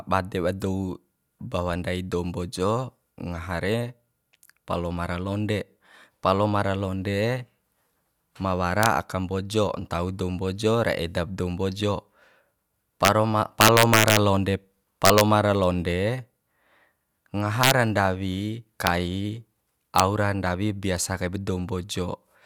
bade ba dou bahwa ndai dou mbojo ngaha re palomara londe palomara londe ma wara aka mbojo ntau dou mbojo ra edab dou mbojo paro palomara londe palomara londe ngaha ra ndawi kai au ra ndawi biasa kaiba dou mbojo